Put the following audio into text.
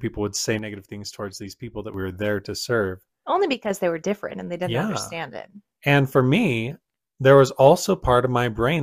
people would say negative things towards these people that we were there to serve. Only because they were different and they didn't yeah. understand it. And for me, there was also part of my brain